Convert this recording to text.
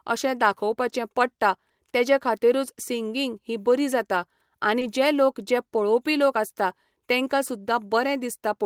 अशें दाखोवपाचें पडटा तेजे खातीरूच सिंगींग ही बरी जाता आनी जें लोक जे पळोवपी लोक आसता तेंका सुद्दां बरें दिसता